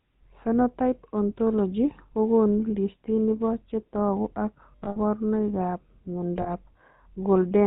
Phenotype ontology kokoonu listini bo chetogu ak kaborunoik ab miondab Goldenhar